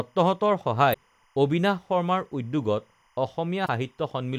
দত্তহতঁৰ সহায় অবিনাশ শৰ্মাৰ উদ্যোগত অসমীয়া সাহিত্য